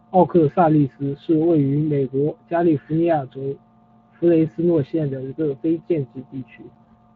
奥克萨利斯是位于美国加利福尼亚州弗雷斯诺县的一个非建制地区。